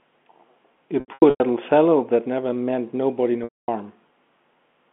A poor little fellow that never meant nobody no harm!